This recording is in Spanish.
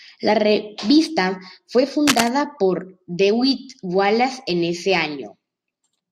La revista fue fundada por Dewitt Wallace en ese año.